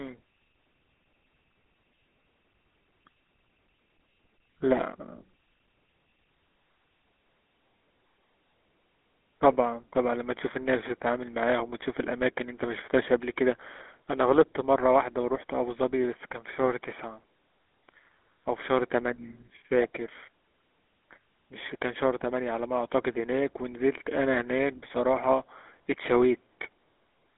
امم لا طبعا طبعا لما تشوف الناس وتتعامل معاهم وتشوف الاماكن انت ما شفتهاش قبل كده انا غلطت مرة واحدة ورحت ابو ظبي بس كان في شهر تسعة او في شهر تمانية مش فاكر مش كان شهر تمانية على ما أعتقد هناك ونزلت أنا هناك بصراحة اتشويت